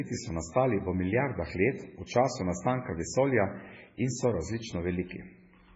so nastali v milijardah let v času nastanka vesolja in so različno veliki.